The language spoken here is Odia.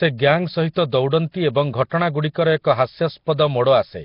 ସେ ଗ୍ୟାଙ୍ଗ୍ ସହିତ ଦୌଡ଼ନ୍ତି ଏବଂ ଘଟଣାଗୁଡ଼ିକର ଏକ ହାସ୍ୟାଷ୍ପଦ ମୋଡ଼ ଆସେ ।